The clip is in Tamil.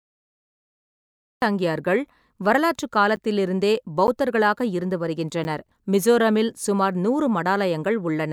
டோங்சாங்யா தன்சாங்கியர்கள் வரலாற்றுக் காலத்திலிருந்தே பெளத்தர்களாக இருந்து வருகின்றனர், மிசோரமில் சுமார் நூறு மடாலயங்கள் உள்ளன.